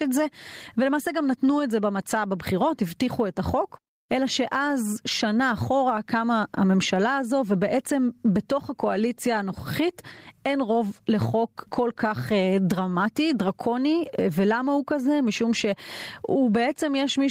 את זה, ולמעשה גם נתנו את זה במצע בבחירות, הבטיחו את החוק. אלא שאז, שנה אחורה, קמה הממשלה הזו, ובעצם בתוך הקואליציה הנוכחית, אין רוב לחוק כל כך אה, דרמטי, דרקוני, אה, ולמה הוא כזה? משום שהוא בעצם, יש מי